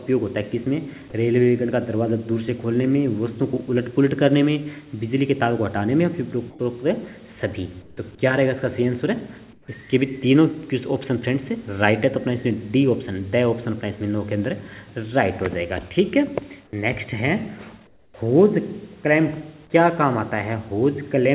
उपयोग होता है किसमें रेलवे वेगन का दरवाज़ा दूर से खोलने में वस्तुओं को उलट पुलट करने में बिजली के तारों को हटाने में और उपरोक्त सभी तो क्या रहेगा इसका सही आंसर है इसके भी तीनों किस ऑप्शन फ्रेंड से राइट है तो अपना इसमें डी ऑप्शन द ऑप्शन अपना इसमें नो के अंदर राइट हो जाएगा ठीक है नेक्स्ट है होज क्रैम क्या काम आता है होज क्लैम्प